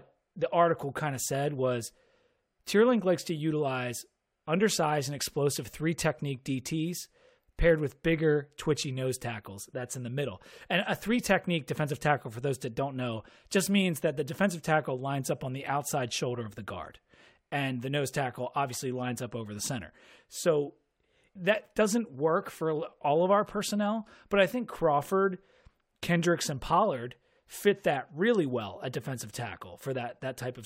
the article kind of said was Tierlink likes to utilize undersized and explosive three technique DTs paired with bigger, twitchy nose tackles. That's in the middle. And a three technique defensive tackle, for those that don't know, just means that the defensive tackle lines up on the outside shoulder of the guard. And the nose tackle obviously lines up over the center. So that doesn't work for all of our personnel, but I think Crawford, Kendricks, and Pollard fit that really well at defensive tackle for that that type of